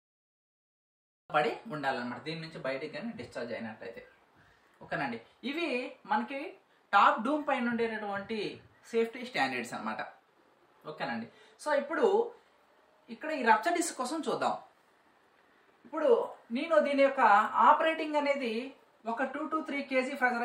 స్క్రబ్బర్కి కలపబడి ఉండాలన్నమాట దీని నుంచి బయటికి కానీ డిశ్చార్జ్ అయినట్టయితే ఓకేనండి ఇవి మనకి టాప్ డూమ్ పైన ఉండేటటువంటి సేఫ్టీ స్టాండర్డ్స్ అనమాట ఓకేనండి సో ఇప్పుడు ఇక్కడ ఈ రప్చర్ డిస్క్ కోసం చూద్దాం ఇప్పుడు నేను దీని యొక్క ఆపరేటింగ్ అనేది ఒక two to three KG Fraser